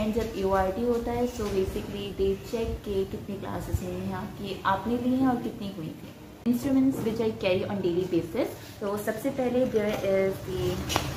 and जब ए होता है सो बेसिकली दे चेक के कितने क्लासेस हुए हैं आपकी आपने ली हैं और कितनी हुई थी instruments which I carry on daily basis तो सबसे पहले जो है